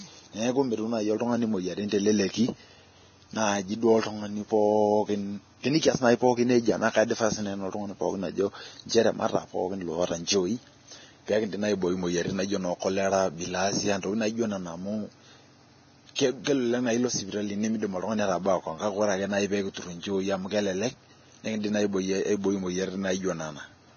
neeku mitum naaji oltung'ani imoyiaritin teleleki naaji duo oltung'ani pookin tenikias naaji pookin nejia naa kae advise nai nanu oltung'ani ajo inchere mataa pookin iloota inchooi pekindim naa aiboi imoyiaritin naijio inoo cholera, bilherzia amu kele kelelek naai ilo sipitali nimindim oltuing'ani tabaa kewon kake ore naai pekiturr inchooi amu kelelek nekindim naai aiboi e aiboi imoyiaritin naijio nena.